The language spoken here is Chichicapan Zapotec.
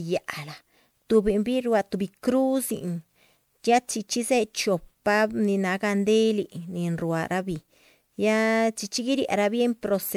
yác lah tuhbin bih ruá tuhbi crudzin a chi chxí dzéhe chiopa nin náha gandehelin. nin ruá rabih a chi chxí guiriarabih en